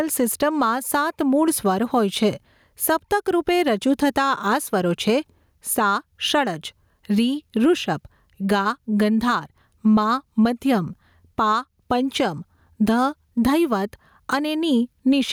સિસ્ટમમાં સાત મૂળ સ્વર હોય છે, સપ્તક રૂપે રજૂ થતાં આ સ્વરો છે, સા ષડ્જ, રી ઋષભ, ગા ગંધાર, મા મધ્યમ, પા પંચમ, ધ ધૈવત અને નિ